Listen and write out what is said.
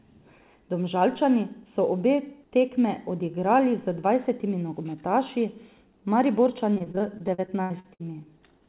Domžalčani so obe tekme odigrali z dvajsetimi nogometaši, Mariborčani z devetnajstimi.